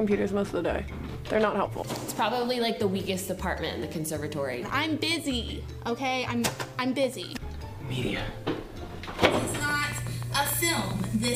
computers most of the day. They're not helpful. It's probably like the weakest department in the conservatory. I'm busy, okay? I'm, I'm busy. Media. This is not a film. This